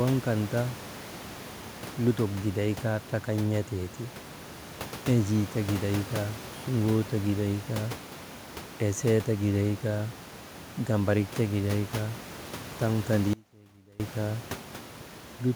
waŋ kan ta lutok giday kaa trakan n̰ateeti, enjii ta giday kaa, suŋoo ta giday kaa, esee ta giday kaa, gambarik ta giday kaa, taŋ ta ndiitee kaa,